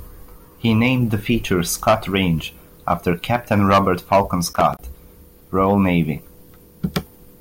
He named the feature Scott Range after Captain Robert Falcon Scott, Royal Navy.